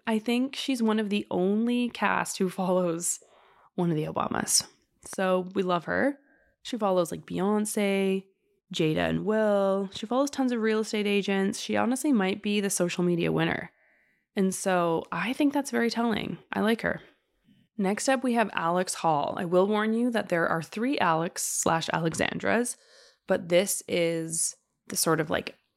I think she's one of the only cast who follows one of the Obamas. So we love her. She follows like Beyonce, Jada, and Will. She follows tons of real estate agents. She honestly might be the social media winner. And so I think that's very telling. I like her. Next up, we have Alex Hall. I will warn you that there are three Alex slash Alexandras, but this is the sort of like,